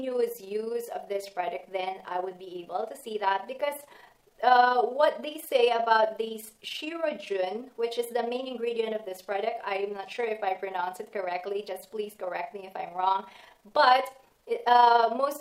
continuous use of this product then i would be able to see that because uh, what they say about these Shirojyun, which is the main ingredient of this product. I'm not sure if I pronounce it correctly, just please correct me if I'm wrong. But uh, most